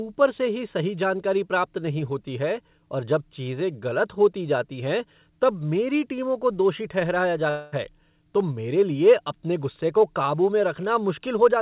ऊपर से ही सही जानकारी प्राप्त नहीं होती है और जब चीजें गलत होती जाती हैं तब मेरी टीमों को दोषी ठहराया जाता है तो मेरे लिए अपने गुस्से को काबू में रखना मुश्किल हो